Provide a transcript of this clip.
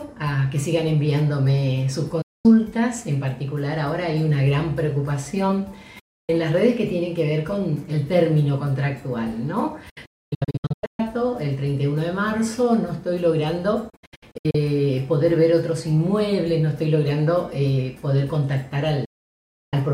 a que sigan enviándome sus consultas, en particular ahora hay una gran preocupación en eh, las redes que tienen que ver con el término contractual, ¿no? Termina mi contrato el 31 de marzo, no estoy logrando eh, poder ver otros inmuebles, no estoy logrando eh, poder contactar al,